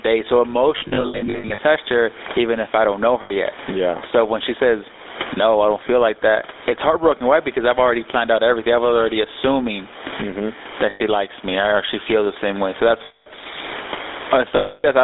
date. So emotionally, I'm getting attached to her, even if I don't know her yet. Yeah. So when she says no, I don't feel like that. It's heartbroken. Why? Because I've already planned out everything. I've already assuming mm-hmm. that she likes me or, or she feels the same way. So that's uh, stuff this. I